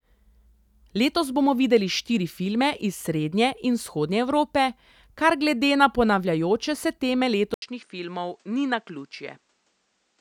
Letos bomo videli štiri filme iz srednje in vzhodne Evrope, kar glede na ponavljajoče se teme letošnjih filmov ni naključje.